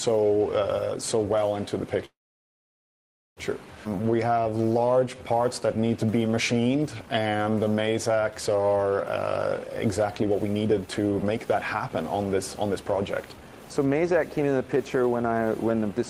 so, uh, so well into the picture. we have large parts that need to be machined, and the Mazaks are uh, exactly what we needed to make that happen on this, on this project. So Mazak came into the picture when, I, when the